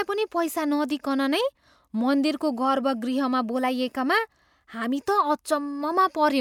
पनि पैसा नदिइकन नै मन्दिरको गर्भगृहमा बोलाइएकामा हामी त अचम्ममा पऱ्यौँ।